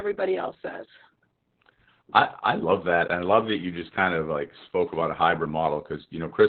everybody else says. I, I love that. And I love that you just kind of like spoke about a hybrid model because, you know, Chris